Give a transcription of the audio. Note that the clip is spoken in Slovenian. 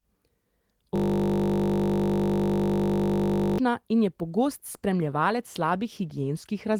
kronična in je pogost spremljevalec slabih higienskih